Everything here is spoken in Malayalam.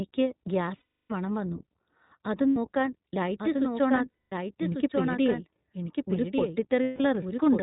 എനിക്ക് ഗ്യാസിന്‍റെ മണം വന്നു , അത് നോക്കാൻ ലൈറ്റ് സ്വിച്ച് ഓണാക്കാൻ എനിക്ക് പേടിയായി . ഒരു പൊട്ടിത്തെറിക്കുള്ള റിസ്ക് ഉണ്ട്.